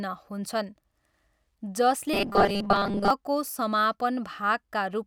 हुन्छन्, जसले गरिबाङ्गको समापन भागका